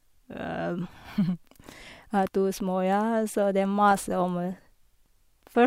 Har to små, ja, så dem maser om først